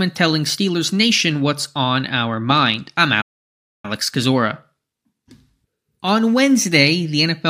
telling Steelers Nation what's on our mind. I'm Alex Kozora. On Wednesday, the NFL